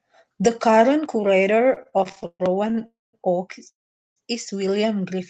The current curator of Rowan Oak is William Griffith.